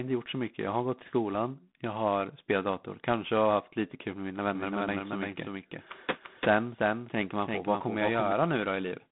inte gjort så mycket. Jag har gått i skolan, jag har spelat dator, kanske har haft lite kul med mina vänner, men det är inte så mycket. Sen tänker man på, vad kommer jag göra nu då i livet?